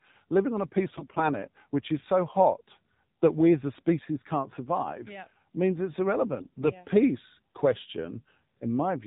Living on a peaceful planet, which is so hot that we as a species can't survive, yeah. means it's irrelevant. The peace question, in my view,